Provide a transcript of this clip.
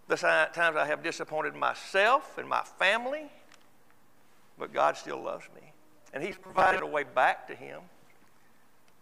the times I have disappointed myself and my family, but God still loves me. And He's provided a way back to Him.